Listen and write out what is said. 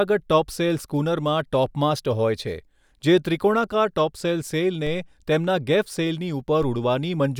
topsail સ્કૂનરમાં topmast હોય છે, જે ત્રિકોણાકાર ટોપસેલ સેઇલને તેમના ગેફ સેઇલની ઉપર ઉડવાની